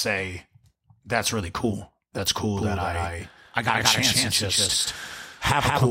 say that's really cool. That's cool that I I got a chance to just have a cool